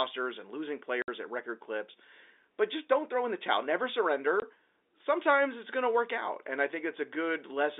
rosters and losing players at record clips. But just don't throw in the towel. Never surrender. Sometimes it's going to work out. And I think it's a good lesson